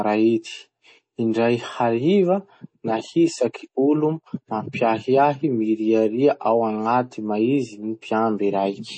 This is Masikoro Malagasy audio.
ity: Indray hariva, nahisaky olo mampiahiahy miriaria ao agnaty maizy gny mpiamby raiky.